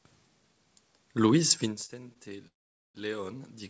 Luis Vicente Leon dit craindre un